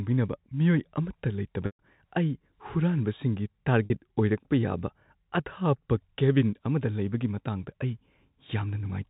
ꯄꯥꯡꯕꯤꯅꯕ ꯃꯤꯑꯣꯏ ꯑꯃꯠꯇ ꯂꯩꯇꯕꯅ ꯑꯩ ꯍꯨꯔꯥꯟꯕꯁꯤꯡꯒꯤ ꯇꯥꯔꯒꯦꯠ ꯑꯣꯏꯔꯛꯄ ꯌꯥꯕ ꯑꯊꯥꯞꯄ ꯀꯦꯕꯤꯟ ꯑꯃꯗ ꯂꯩꯕꯒꯤ ꯃꯇꯥꯡꯗ ꯑꯩ ꯌꯥꯝꯅ ꯅꯨꯡꯉꯥꯏꯇꯕ